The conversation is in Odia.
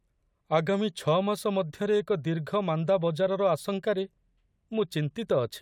ଆଗାମୀ ୬ ମାସ ମଧ୍ୟରେ ଏକ ଦୀର୍ଘ ମାନ୍ଦା ବଜାରର ଆଶଙ୍କାରେ ମୁଁ ଚିନ୍ତିତ ଅଛି।